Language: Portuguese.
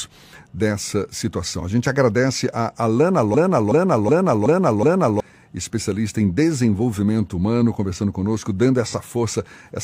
dessa situação. A gente agradece a Alana Lopes, especialista em desenvolvimento humano, conversando conosco, dando essa força, essa